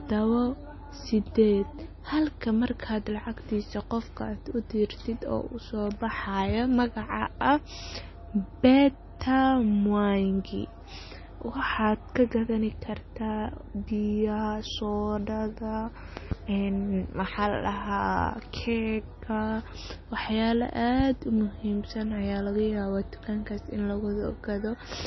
sided ,halka marka aad qofka marka aad u dirtid magaca uso baxaya oo ah Peter Mwangi .Waxad kagadani karta biyaha, sodadha maxa ladaha cakega wax yala aad u muhimsan aya laga yawa ini dukankas lagu gadoo